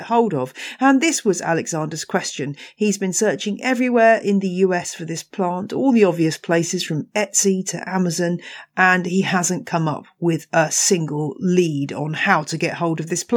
hold of. And this was Alexander's question. He's been searching everywhere in the US for this plant, all the obvious places from Etsy to Amazon, and he hasn't come up with a single lead on how to get hold of this